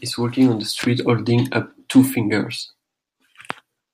is walking on the street holding up two fingers.